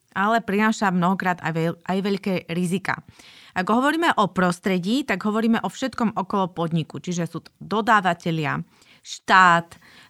ale prináša mnohokrát aj, veľ, aj veľké rizika. Ak hovoríme o prostredí, tak hovoríme o všetkom okolo podniku, čiže sú dodávateľia, štát,